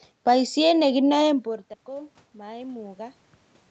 Boisiet ne kinoe borto ka maimukaka